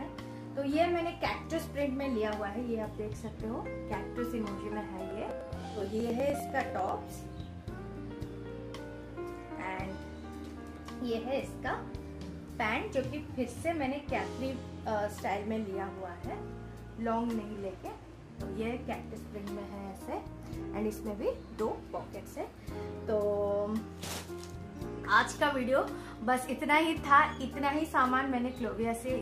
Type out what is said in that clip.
है तो ये मैंने कैक्टस प्रिंट में लिया हुआ है ये आप देख सकते हो कैक्टस इमोजी में है ये तो ये है इसका टॉप्स एंड ये है इसका पैंट जो कि फिर से मैंने कैथरी स्टाइल uh, में लिया हुआ है लॉन्ग नहीं लेके तो ये कैक्टस प्रिंट में है ऐसे एंड इसमें भी दो पॉकेट्स हैं तो आज का वीडियो बस इतना ही था इतना ही सामान मैंने क्लोविया से